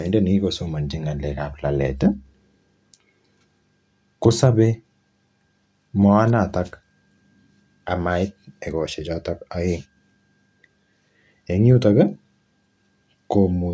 nekikosomonchi ngalekab lalet tii kosobet moanotok amait egoshelk choton oeng, en yutok kii komuchi